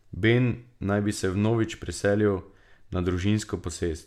Ben naj bi se vnovič preselil na družinsko posest.